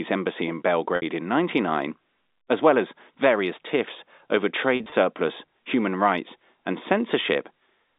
embassy in Belgrade in 99, as well as various tiffs over trade surplus, human rights, and censorship,